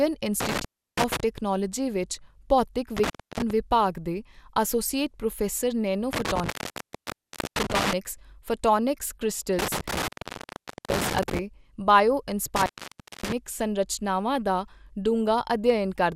technology ਵਿੱਚ ਭੌਤਿਕ ਵਿਭਾਗ ਦੇ associate professor nanophotonics, photonics, photonic crystals, ਅਤੇ ਬਾਇਓ ਇਨਸਪਾਇਰਡ ਫ਼ੋਟੋਨਿਕ ਸੰਰਚਨਾਵਾਂ ਦਾ ਡੂੰਘਾ ਅਧਿਐਨ